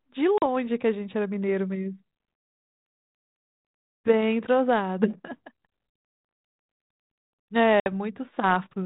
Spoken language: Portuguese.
de longe que a gente era mineiro mesmo. Bem entrosado. É, muitos safos,